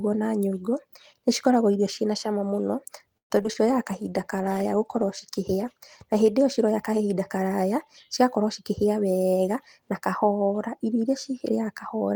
na nyũngũ, nĩcikoragwo cirĩ na cama mũno, tondũ cirĩaga kahinda karaya gúkorwo cikĩhĩa, na hĩndĩ ĩyo ciroya kahinda karaya, cigakorwo cikĩhĩa wega, na kahora, irio iria cihĩaga kahora,